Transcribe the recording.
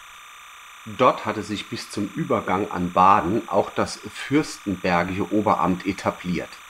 Dort hatte sich bis zum Übergang an Baden auch das fürstenbergische Oberamt etabliert.